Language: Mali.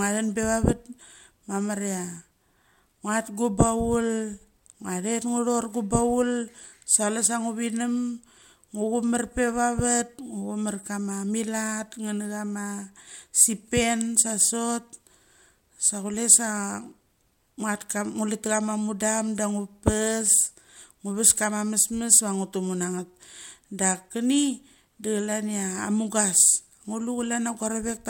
ngua chen pevavat. Mama chia nguat gu baul. Ngua chet ngu chor gu baul sa kule sa ngu venam, ngu chumar pe vavet, ngu chumar kama milat nana chama span sasot sa kule sa ngat kama, ngu lathama mudam da ngu tumu nangat. Dak chini de klan chia amugas ngu lu chalan chia gua rovek tha